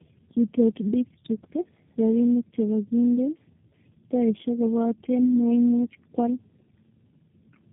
Kitet district rapinik chepo kindee taishek kopaten maimuch kyal